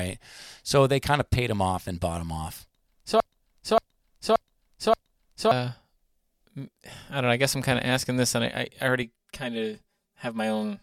right?" So they kind of paid them off and bought them off. So uh, I don't know. I guess I'm kind of asking this, and I, I already kind of have my own